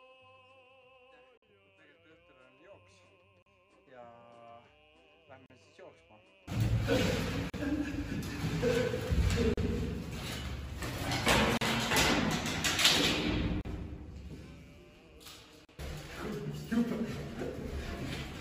tegelikult õhtul on jooks ja lähme siis jooksma.